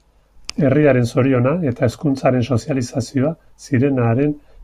Herriaren zoriona eta hezkuntzaren sozializazioa ziren haren